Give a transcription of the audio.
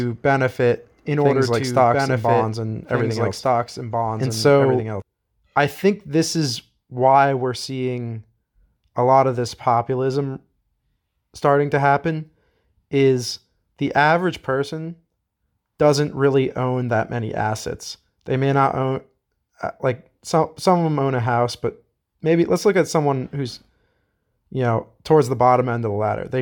in order to benefit things like stocks and bonds and everything else. And so I think this is why we're seeing a lot of this populism starting to happen is the average person doesn't really own that many assets. They may not own uh, like some some of them own a house, but maybe let's look at someone who's you know, towards the bottom end of the ladder. They